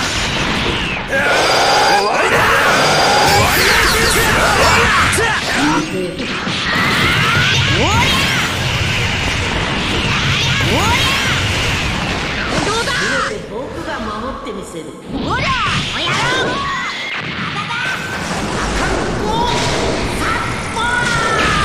僕が守ってみせる